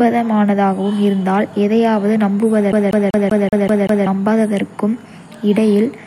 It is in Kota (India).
நம்பகமானதாக இருந்தால்.எதையாவது நம்புவதற்கும் நம்பாததற்கும் இடையில்